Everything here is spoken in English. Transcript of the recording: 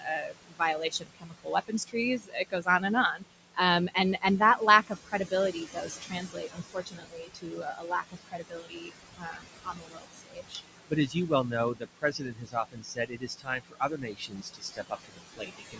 a violation of chemical weapons treaties. It goes on and on, um, and and that lack of credibility does translate, unfortunately, to a lack of credibility um, on the world stage. But as you well know, the president has often said it is time for other nations to step up to the plate. It